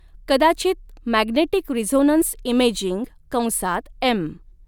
कदाचित magnetic resonance imaging कंसात M.